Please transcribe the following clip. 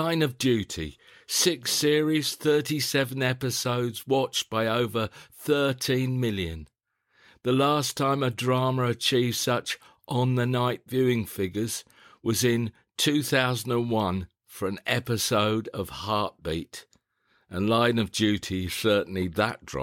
Line of Duty, six series, 37 episodes, watched by over 13 million. The last time a drama achieved such on the night viewing figures was in 2001 for an episode of Heartbeat and line of duty is certainly that